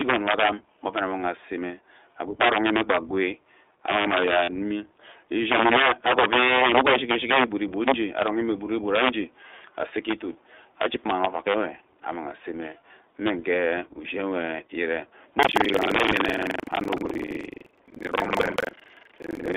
igon we gham we oven we aseme agwe gba aronghi gba agwee ammanghi mme amimini ishim agovi emuk shig shig nwe igwud igwud gee aronghi egwuna egwuna ugee ase ge itud ageep mani ovak nwe ammang aseme nwe nge ushu uwe iree mme ushi we ighaha nnyene ano gwood irom ebe